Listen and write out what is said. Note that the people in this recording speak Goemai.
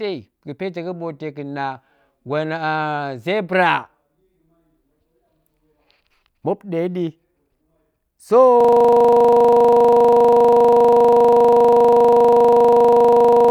ga̱ta̱ ga̱ɓoot dega̱ na, gwen zibra muop nɗeɗi ber katei, ga̱ta̱ ga̱ɓoot dega̱ na̱, gwen zibra muop nɗeɗi, so